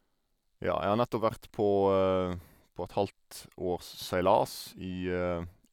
Ja, jeg har nettopp vært på på et halvt års seilas i i